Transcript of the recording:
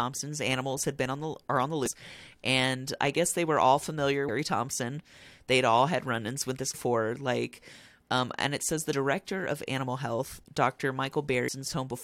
Thompson's animals had been on the are on the loose, and I guess they were all familiar Terry Thompson. They'd all had run-ins with this before, like um, and it says the director of animal health, Dr. Michael Berry, Thompson's home